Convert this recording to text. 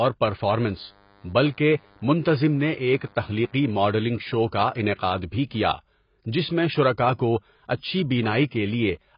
اور پرفارمنس، بلکہ منتظم نے ایک تخلیقی ماڈلنگ شو کا انعقاد بھی کیا جس میں شرکا کو اچھی بینائی کے لیے